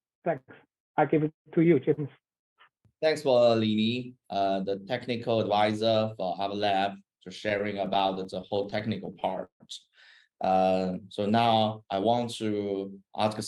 Thanks. I give it to you, James. Thanks for Lini, uh, the technical advisor for our lab, for sharing about the whole technical part. Uh, so now I want to ask